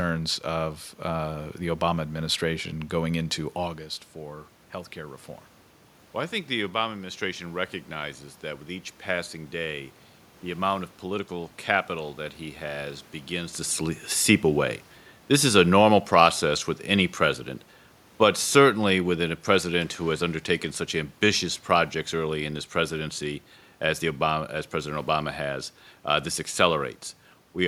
concerns of uh, the Obama administration going into August for healthcare reform? Well, I think the Obama administration recognizes that with each passing day, the amount of political capital that he has begins to seep away. This is a normal process with any president, but certainly within a president who has undertaken such ambitious projects early in his presidency as the Obama, as President Obama has, uh, this accelerates we